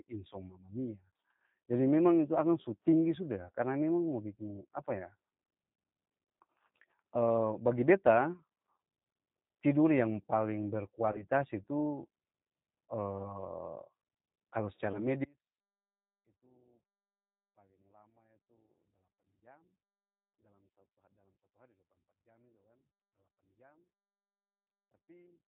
insom mamamia, jadi memang itu akang su tinggi suda, karna memang mo biking apa ya? bagi beta, tidur yang paling berkualitas itu, kalo secara medis, itu paleng lama itu delapan jam, dalam satu hari dalam-satu hari dua pulu ampat jam itu kan delapan jam, tapi